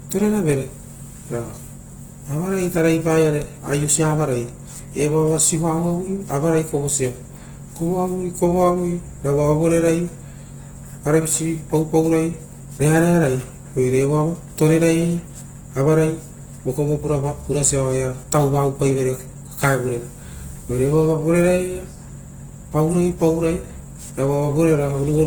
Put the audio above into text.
toreravere ra avarai ita raivar re aisosia ita evoa va sigoto ouavo eva, kovoavoio kovoavoi a voava voreiaa opesiei paupaura, rearearai oire evoa va torerai aia avarai vokovo purasia oaia tauva oupai vere kakaevure ire evoava, vorerai paurai paurai oirera ougorugoa